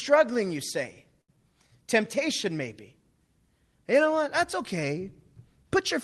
struggling, you say. Temptation, maybe. You know what? That's okay. Put your